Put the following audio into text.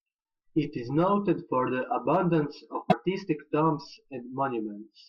It is noted for the abundance of artistic tombs and monuments.